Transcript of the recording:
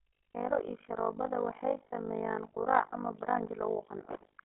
Canjeero iyo sharoobada waxay sameeyaan quraac ama brunch lagu qanco.